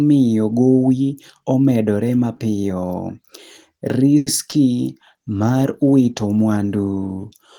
miyo gowi omedore mapiyo. Riski mar wito mwandu.